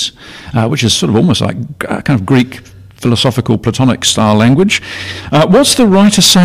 uh, which is sort of almost like uh, kind of Greek philosophical Platonic style language. Uh, what's the writer saying